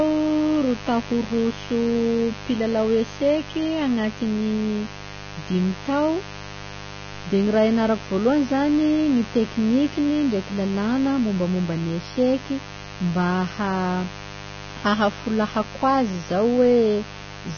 zô rô ta hiroso mpilalao eseky i agnatigny dimy tao, de gny raha ianarako vôloha zany gny teknikany ndreky lalàna mombamomba ny eseky i mba ha- hahafolahako azy zao hoe